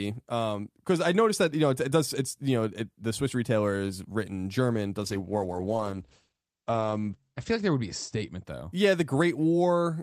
because um, I noticed that you know it, it does. It's you know it, the Swiss retailer is written German. Does say World War One. Um, I feel like there would be a statement though. Yeah, the Great War